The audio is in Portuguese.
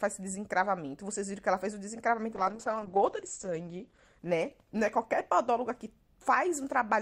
faz esse desencravamento. Vocês viram que ela fez o desencravamento lá, não saiu uma gota de sangue, né? Não é qualquer podóloga que faz um trabalho